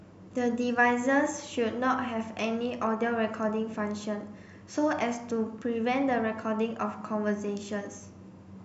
the devices should not have any audio recording function so as to prevent the recording of conversations